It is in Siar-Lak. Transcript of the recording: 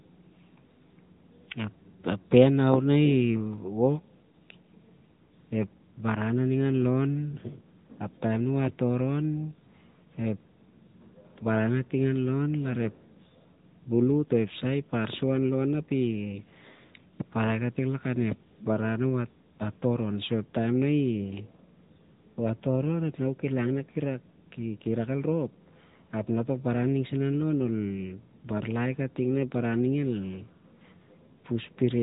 A pen how na i wok, ep baran aning anlon, apep taem nah u atoron ep, baran nah ting anlon larep bulut oi- ep- sah nah- i- par- sou anlon api- han kating anep baran nah- u- ator on. So ep taem nah u atoron ap nah- u kilangi kanak irak el rop, ap ol bailai kating el pus pirim